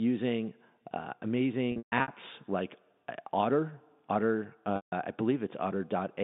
using uh, amazing apps like uh, Otter, Otter, uh, I believe it's Otter.ai,